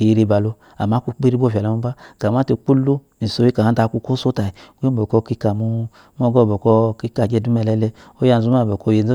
kiyi riba lo ama aku kpiri gba fya le moba te kulu misoyi ta aku kwoso tayi kuye ngufo kika mu mɔgɔwu bɔkɔ kika gyi eduma ele le oyazuma iyibɔkɔ eyezu